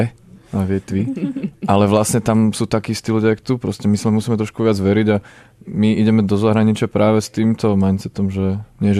na vietvi. Ale vlastne tam sú takí istí ľudia, ako tu. Proste my sa musíme trošku viac veriť a my ideme do zahraničia práve s týmto mindsetom, že nie, že